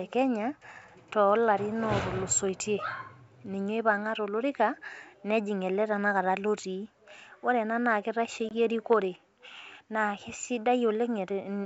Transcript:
Kenya, tolarin otulusotie. Ninye oipang'a tolorika, nejing ele tanakata lotii. Ore ena naa kitasheki erikore. Na kesidai oleng,